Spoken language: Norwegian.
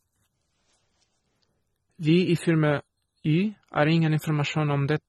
Vi i firma Y har ingen informasjon om dette.